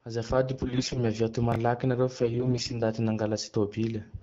Azafady Polisy miavia atoy malaky nareo fa io misy ndaty nangalatsy tôbile!